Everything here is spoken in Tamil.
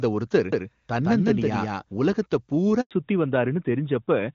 ஒருத்தர் தன்னந்தனியா உலகத்த பூரா சுத்திவந்தாருனு தெரிஞ்சப்ப